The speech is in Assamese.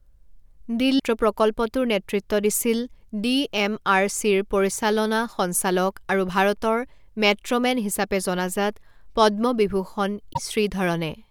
দিল্লী মেট্ৰ' প্ৰকল্পটোৰ নেতৃত্ব দিছিল ডি এম আৰ চিৰ পৰিচালনা সঞ্চালক আৰু ভাৰতৰ মেট্ৰ' মেন হিচাপে জনাজাত পদ্ম বিভূষণ শ্ৰীধৰণে।